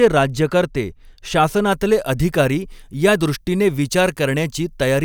राज्यकर्ते, शासनातले अधिकारी या दृष्टीने विचार करण्याची तयारी